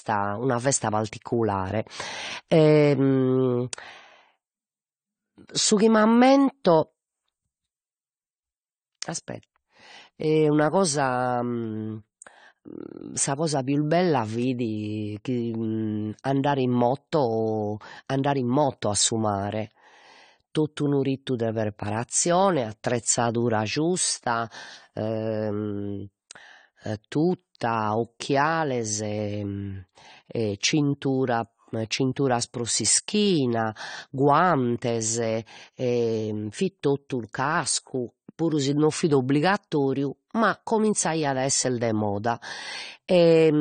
festa una festa particulare e su chi m'ammento e una cosa sa cosa pius bellas fit chi chi andare in moto andare in moto a su mare, totu unu ritu de preparazzione, attrezzadura giusta e tuta, occiales e cintura e cinturas pro s'ischina, guantes e fit totu cascu puru si non fit obbligatoriu, ma cominzaiat a esser de moda e